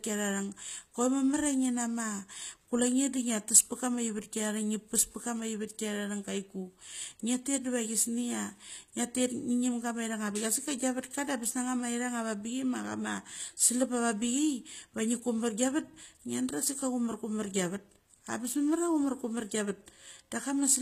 amarang chui mama chai ngna ma chuleng de ngn tishpe chema ivethchia arang avangbik. Chiasik chia giavath cha da abes ngu chama chairang avanbik chia ma chama salep chiavang bichai vang chumar chia vath ngedra chasik chum mar chamar chia vath. Abes mamar chia chu mar chumar chia vath da chama